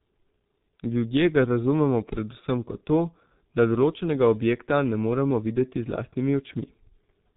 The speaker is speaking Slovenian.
Ljudje ga razumemo predvsem kot to, da določenega objekta ne moremo videti z lastnimi očmi.